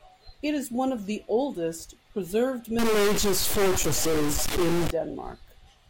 It is one of the oldest, preserved Middle Ages fortresses in Denmark.